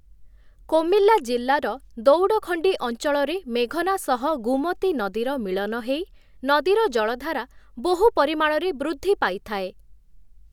କୋମିଲ୍ଲା ଜିଲ୍ଲାର ଦଉଡଖଣ୍ଡି ଅଞ୍ଚଳରେ ମେଘନା ସହ ଗୁମତି ନଦୀର ମିଳନ ହେଇ, ନଦୀର ଜଳଧାରା ବହୁ ପରିମାଣରେ ବୃଦ୍ଧି ପାଇଥାଏ ।